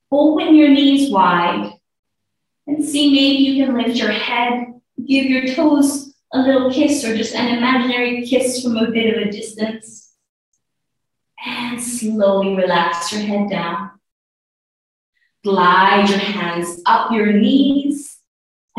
Open your knees wide and see maybe you can lift your head, give your toes a little kiss or just an imaginary kiss from a bit of a distance. And slowly relax your head down. Glide your hands up your knees